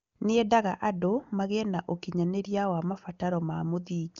Nĩendaga andũ magĩe na ũkinyanĩria wa mabataro ma mũthingi